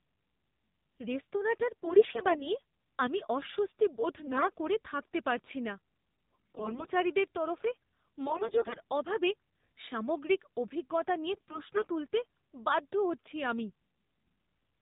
রেস্তোরাঁটার পরিষেবা নিয়ে আমি অস্বস্তি বোধ না করে থাকতে পারছি না; কর্মচারীদের তরফে মনোযোগের অভাবে সামগ্রিক অভিজ্ঞতা নিয়ে প্রশ্ন তুলতে বাধ্য হচ্ছি আমি।